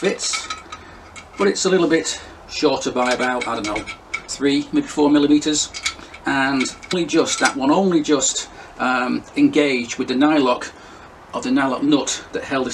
fits but it's a little bit shorter by about I don't know three maybe four millimeters and only just that one only just um, engaged with the nylock of the nylock nut that held this